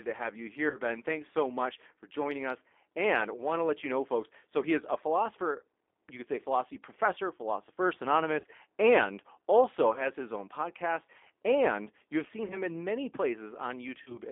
to have you here, Ben. Thanks so much for joining us. And want to let you know, folks, so he is a philosopher you could say philosophy professor, philosopher, synonymous, and also has his own podcast and you've seen him in many places on YouTube